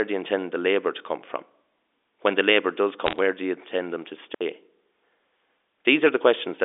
do you intend the labour to come from? When the labour does come, where do you intend them to stay? These are the questions that